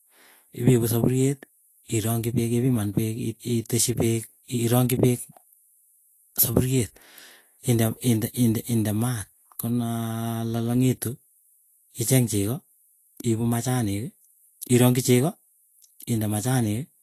ipiipu sapuriet ironchi peek, ipiman peek, iteschi peek irongchi peek sapueriet. Inde inde inde inde maat konaa lalang'itu icheng chego iipu machaniki irongchi chego, inde machaniki